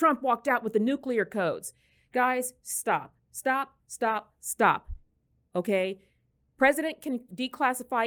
Trump walked out with the nuclear codes. Guys, stop, stop, stop, stop. Okay? President can declassify